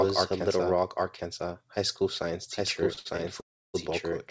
was a Little Rock, Arkansas, high school science teacher and football coach.